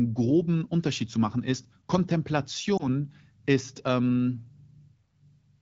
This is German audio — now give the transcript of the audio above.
einen groben Unterschied zu machen, ist, Kontemplation ist, ähm,